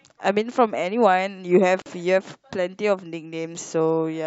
I mean from anyone you have you have plenty of nicknames so ya